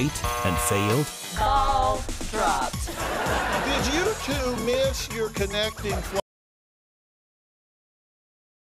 and failed? Ball dropped. Did you two miss your connecting flight store,